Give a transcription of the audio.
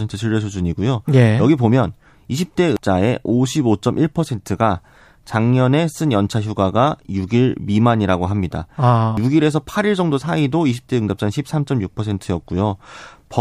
신뢰 수준이고요. 예. 여기 보면 20대 응답자의 55.1%가 작년에 쓴 연차 휴가가 6일 미만이라고 합니다. 아. 6일에서 8일 정도 사이도 20대 응답자는 13.6%였고요.